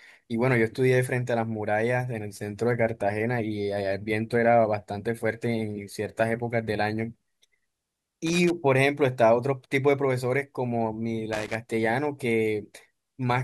Y bueno, yo estudié frente a las murallas en el centro de Cartagena y allá el viento era bastante fuerte en ciertas épocas del año. Y, por ejemplo, está otro tipo de profesores como mi, la de castellano, que más